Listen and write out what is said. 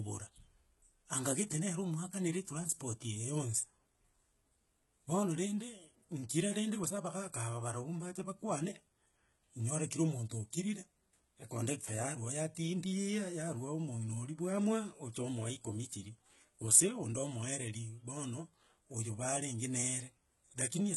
anga gete nere omwakanera etransport eye yonsi. Bono rende, nkira rende gose abagaka aba barobwo mbache bakwane, nyora kira omonto okirire, econductor yarwa oo yatindiaaaa, yarwa omong'ina oria bwamua, ocha omoa ikomi chiria, gose onde omoereria bono, oyo barenge na ere. Rakini